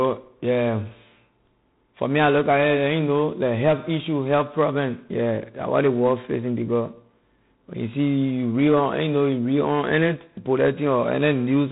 bro yeah for me I look at it like you know like health issue health problem yeah la what ley world facing because when you see you read on you know read on any bulletin or any news